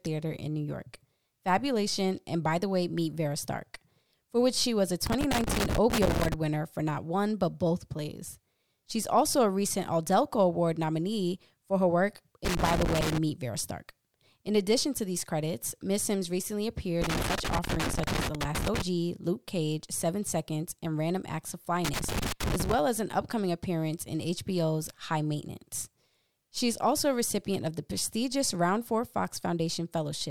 Theater in New York. Fabulation, and By the Way, Meet Vera Stark, for which she was a 2019 Obie Award winner for not one but both plays. She's also a recent AUDELCO Award nominee for her work in By the Way, Meet Vera Stark. In addition to these credits, Miss Simms recently appeared in such offerings such as The Last OG, Luke Cage, Seven Seconds, and Random Acts of Flyness, as well as an upcoming appearance in HBO's High Maintenance. She is also a recipient of the prestigious Round 4 Fox Foundation Fellowship